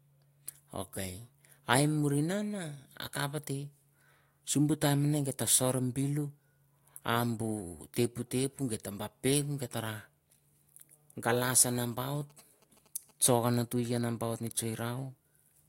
ok hia murr hinan akaph teh. Sim buh time maneh giteh sorh mi bih luh, ah buh teth pah teth gita bah pang, get hara, get hara, galas nambaut. Sorh han tu yan nambaut mi chirr roha,